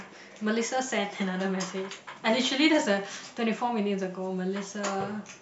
Melissa sent another message and literally that's a twenty four minutes ago Melissa